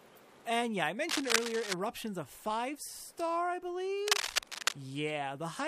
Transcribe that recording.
And yeah, I mentioned earlier eruption's a 5 star, I believe. Yeah, the